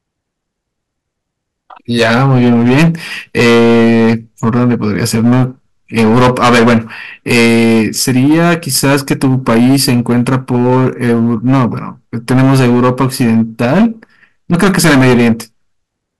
Ya, muy bien, muy bien. Eh, ¿por dónde podría ser, no? Europa, a ver, bueno, eh, sería quizás que tu país se encuentra por, Eu- no, bueno, tenemos Europa Occidental, no creo que sea en el Medio Oriente.